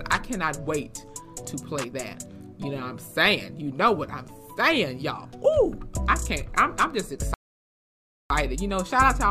I cannot wait to play that. You know what I'm saying? You know what I'm saying, y'all. Ooh, I can't. I'm, I'm just excited. You know, shout out to